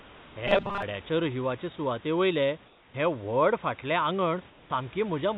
हे भाड्याच्या रहिवाचे सुवातेवयलें हें व्हड फाटलें आंगण सामकें म्हज्या